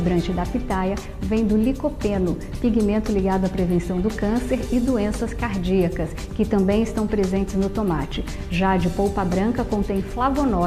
vibrante da pitaia vem do licopeno, pigmento ligado à prevenção do câncer e doenças cardíacas cardíacas, que também estão presentes no tomate. Já de polpa branca contém flavonoides